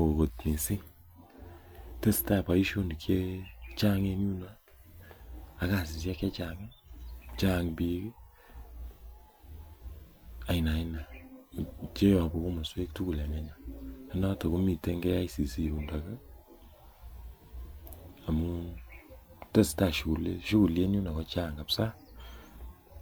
kot missing, tesetai boisionik chechang en yuno ak kasisiek chechang, chang biik ii aina aina cheyobu komoswek tugul en Kenya, nenoton komiten KICC yundok ii amun tesetai shughuli, shughuli en yundon kochang kabsa,